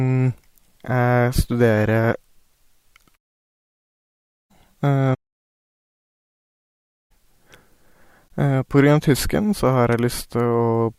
Jeg studerer På grunn av tysken så har jeg lyst til å